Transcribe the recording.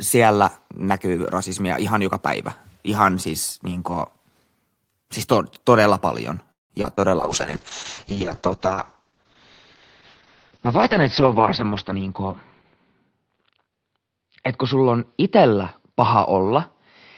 siellä näkyy rasismia ihan joka päivä. Ihan siis niin kuin, siis to, todella paljon ja todella usein. Ja tota, mä väitän, että se on vaan semmoista niin kuin, että kun sulla on itellä paha olla,